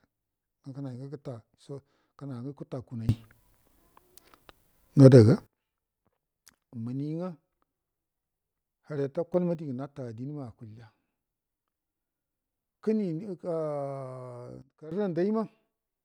kənai ngə gəta so kənai nga gəta kunai adaga muni nga həre tokol ma dingə nata adinma akulya kən indime in karrandaina